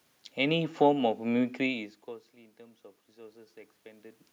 any form of mimicry is costly in terms of resources expended